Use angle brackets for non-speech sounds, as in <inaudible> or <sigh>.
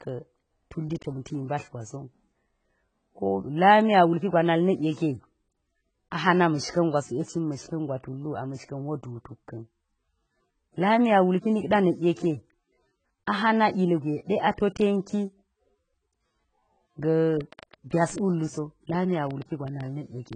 tullitamti ga̱ mbattgna se ko lami a wulpi gwa nd nik yeke a hara ma̱shken gwaseɗe cinamashaka̱n wo duu tuk ka̱n lami awulpi nik da na̱k yek a hana ilgwe ato ten ki, <hesitation> byas wulso, lami awulpi gwa na nikyeke